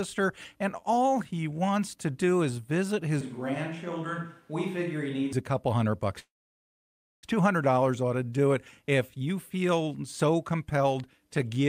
sister, and all he wants to do is visit his grandchildren. We figure he needs a couple hundred bucks. Two hundred dollars ought to do it. If you feel so compelled." to